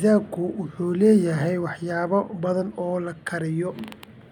Pizza-ku wuxuu leeyahay waxyaabo badan oo la kariyo.